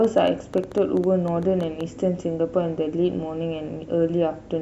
are expected over northern and eastern Singapore in the late morning and early afternoon